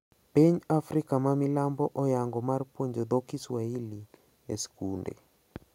Piny mar Afrika ma milambo oyango mar puonjo dho Kiswahili e skunde.